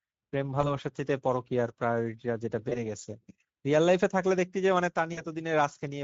প্রেম ভালোবাসার চাইতে পরকীয়ার প্রায়োরিটিটা যেটা গেছে রিয়েল লাইফে থাকলে দেখতে যে মানে তানি এতদিনে রাজকে নিয়ে